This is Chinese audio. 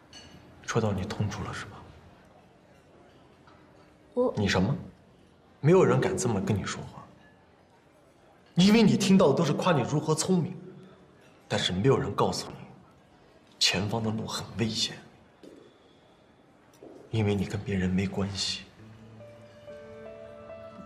戳到你痛处了是吧？我你什么？没有人敢这么跟你说话。因为你听到的都是夸你如何聪明，但是没有人告诉你，前方的路很危险。因为你跟别人没关系。我